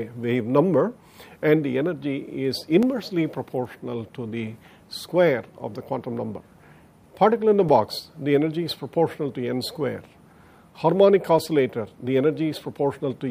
wave number and the energy is inversely proportional to the square of the quantum number. Particle in a box, the energy is proportional to n square. Harmonic oscillator, the energy is proportional to